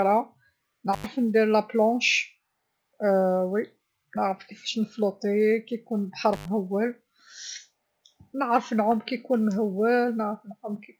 صغيرا، نعرف ندير الغطس نعرف كيفاش نطفو كيكون البحر مهول، نعرف نعوم كيكون مهول، نعرف نعوم